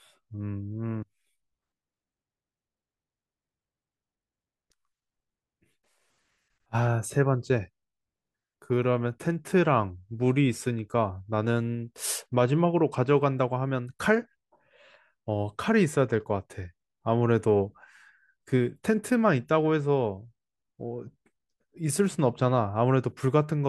음, 음. 아, 세 번째. 그러면 텐트랑 물이 있으니까 나는 마지막으로 가져간다고 하면 칼? 어, 칼이 있어야 될 것 같아. 아무래도 그 텐트만 있다고 해서 어, 있을 순 없잖아. 아무래도 불 같은